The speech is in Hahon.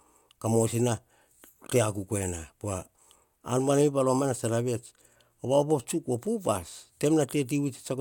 Ka mosina te akuk ena, pova, ar buanavi po romana tsara kes vets, va opop tsuk vo pe upas, ti vati vui tsetsako